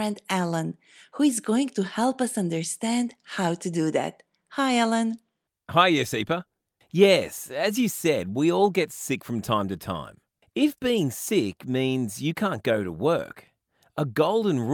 friend Alan, who is going to help us understand how to do that. Hi, Alan. Hi, Josipa. Yes, as you said, we all get sick from time to time. If being sick means you can't go to work, a golden